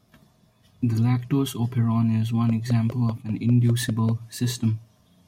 The lactose operon is one example of an inducible system.